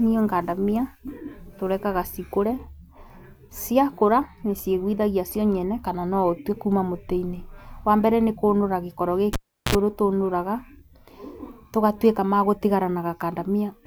niĩ ngandamia tũreka cikũre, ciakure ciĩgũithagia cio nyene kana no ũtue kuma mũtĩ-inĩ. Wa mbere, nĩ kũnũra gĩkoro gĩkĩ igũrũ tũnũraga, tũgatuĩka magũtigara na gakandamia,